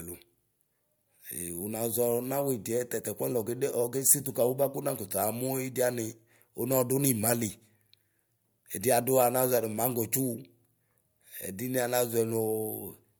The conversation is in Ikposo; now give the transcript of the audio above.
ɛlʋ. unaʒɔ nawidiɛ tatɛkuani okede ɔkesetu kawu. bakuna kutu aamu idiani, unɔɔdu nimali. Ɛdiadu ana ʒɔɛ nu naŋ gotsu, ɛdini anaʒɔ nuu